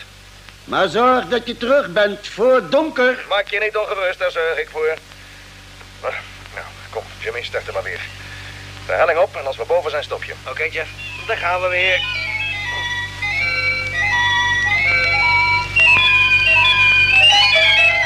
Maar zorg dat je terug bent voor donker. Maak je niet ongerust, daar zorg ik voor. Nou, kom, Jimmy, start er maar weer. De helling op en als we boven zijn, stop je. Oké, Jeff. Daar gaan we weer.